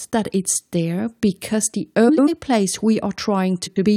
that it's there because the only place we are trying to be